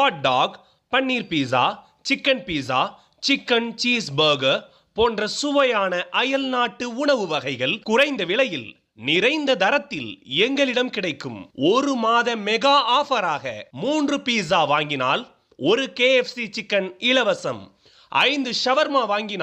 hot dog paneer pizza chicken pizza chicken cheese burger போன்ற சுவையான அயல் நாட்டு உணவு வகைகள் குறைந்த விலையில் நிறைந்த தரத்தில் எங்களிடம் கிடைக்கும் ஒரு மாத மெகா ஆஃபராக மூன்று பீஸா வாங்கினால் ஒரு கேஎஃப்சி சிக்கன் இலவசம் ஐந்து ஷவர்மா வாங்கினால்